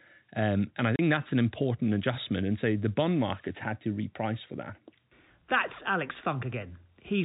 Um, and I think that's an important adjustment. And so the bond market's had to reprice for that. That's Alex Funk again. He's